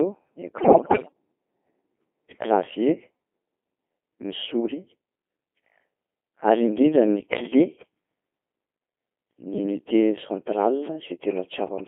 ny écran, ny klavie, ny souris, ary indrindra ny clé, ny unité centrale zay tena tsy